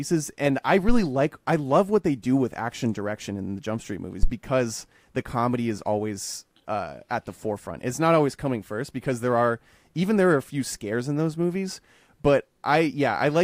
pieces. And I really like, I love what they do with action direction in the Jump Street movies because the comedy is always uh, at the forefront. It's not always coming first because there are even there are a few scares in those movies. But I yeah, I like